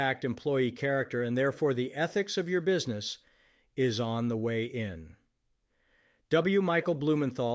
employee character and therefore the ethics of your business is on the way in. W. Michael Blumenthal,